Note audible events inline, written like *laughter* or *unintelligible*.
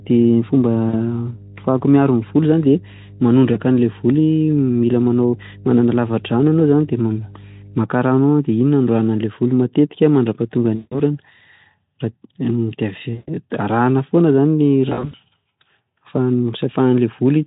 dia ny fomba ahafahako miaro ny voly izany dia manondraka an'ilay voly, mila manao manana lava-drano enao izany dia maka rano ao dia iny no anondrahana an'ilay voly matetika mandra pahatongan'ny orana, *unintelligible* dia, *hesitation* arahana foana izany ilay rano ahafahan'ilay voly